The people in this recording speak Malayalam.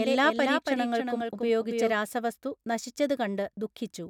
എല്ലാ പരീക്ഷണങ്ങൾക്കും ഉപയോഗിച്ച രാസവസ്തു നശിച്ചത് കണ്ട് ദുഃഖിച്ചു